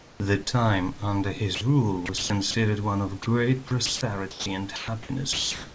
The time under his rule was considered one of great prosperity and happiness.